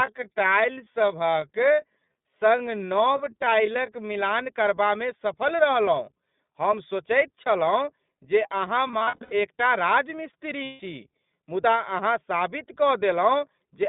टाइलसभक सङ्ग नव टाइलक मिलान करबामे सफल रहलहुँ। हम सोचैत छलहुँ जे अहाँ मात्र एकटा राजमिस्त्री छी मुदा अहाँ साबित कऽ देलहुँ जे